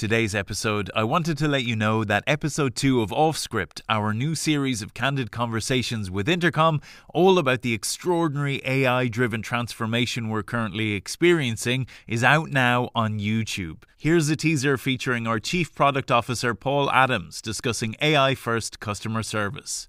today's episode, I wanted to let you know that episode 2 of Offscript, our new series of candid conversations with Intercom, all about the extraordinary AI driven transformation we're currently experiencing, is out now on YouTube. Here's a teaser featuring our Chief Product Officer, Paul Adams, discussing AI first customer service.